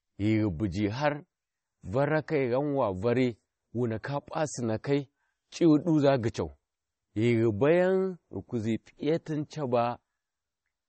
ghighu buji har Varakhai ghan wa Vari Caba wu ndaka p'a Sinnakai C’iyu duʒa ghicau ghighu baya ghu kuʒi p’iyatiu caba.